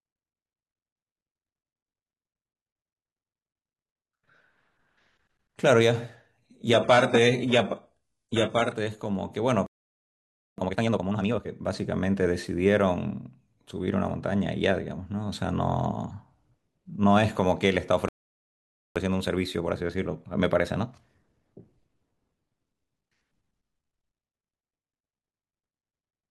Claro, ya. Y aparte, y, apa- y aparte es como que, bueno, como que están yendo como unos amigos que básicamente decidieron subir una montaña y ya, digamos, ¿no? O sea, no, no es como que él está ofreciendo un servicio, por así decirlo, me parece, ¿no?